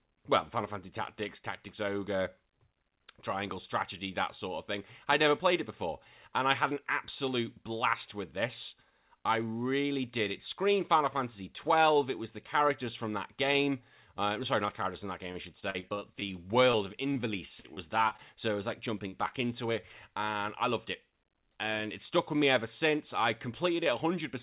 well, Final Fantasy Tactics, Tactics Ogre triangle strategy, that sort of thing. I never played it before, and I had an absolute blast with this. I really did. It Screen Final Fantasy twelve. It was the characters from that game. Uh, sorry, not characters in that game, I should say, but the world of Ivalice. It was that. So it was like jumping back into it, and I loved it. And it stuck with me ever since. I completed it, 100%ed